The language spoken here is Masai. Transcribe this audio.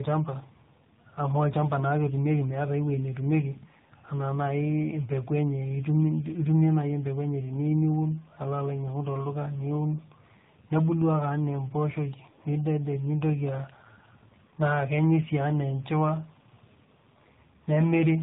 olchampa. amu olchampa naake etumieki meeta eweui netumieki. anaa naaji empeku enye itumie naaji empeku enye niun alo ainyiangu tolduka niun, nebulu ake anaa empooshoi, nidede nintoki aa naa kenyae sii anaa enchiwa, nemiri.